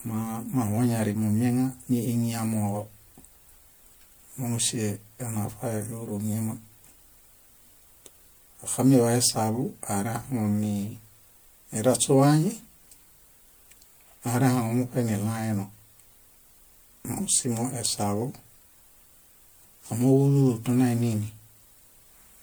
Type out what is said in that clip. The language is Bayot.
mahoñarimumieŋa ni éñi amooġo. Mómusie enafae éuromiama. Axamiḃaesaḃu arehaŋuniraśu wañi, arehaŋumuṗe niɭãyeno. Mómusimo esaḃu amooġo úlu úlu